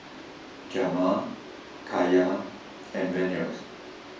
Jamar Kaiya and Venus